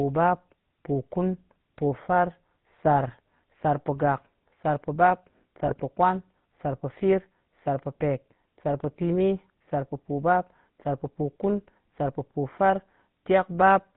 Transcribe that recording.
pòbap, pòkun, pòfar, sar. Sàrpògàk sàrpòbap, sàrpòkwan, sàrpòfir, sàrpòpèt, sàrpòpimi, sàrpòpòbap, sàrpòpòkun, sàrpòpòfar, tekbap.